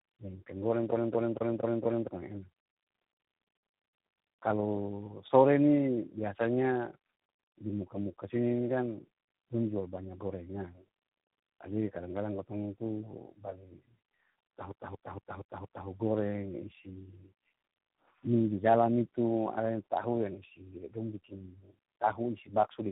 deng-ikang goreng tadi paleng enak, kalo sore ni biasa nya di muka-muka sini ni kan dong jual banya gorengan jadi, kadang-kadang katong tu bali tahu goreng isi mi di dalam itu, ada yang tahu yang isi dong biking tahu isi bakso di